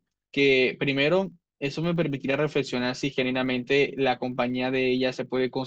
que primero, eso me permitirá reflexionar si genuinamente la compañía de ella se puede